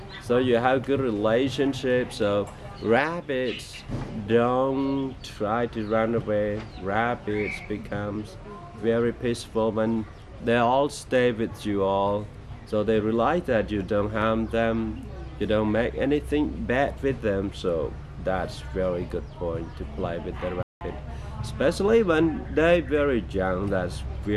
so you have good relationship so rabbits don't try to run away rabbits becomes very peaceful when they all stay with you all so they realize that you don't harm them you don't make anything bad with them so that's very good point to play with the rabbit especially when they very young that's